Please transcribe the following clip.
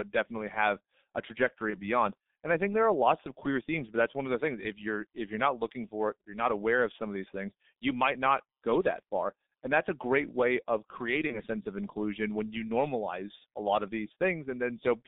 would definitely have a trajectory beyond. And I think there are lots of queer themes, but that's one of the things. If you're if you're not looking for it, you're not aware of some of these things, you might not go that far. And that's a great way of creating a sense of inclusion when you normalize a lot of these things. And then so